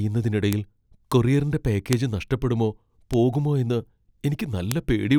ചെയ്യുന്നതിനിടയിൽ കൊറിയറിന്റെ പാക്കേജ് നഷ്ടപ്പെടുമോ പോകുമോ എന്ന് എനിക്ക് നല്ല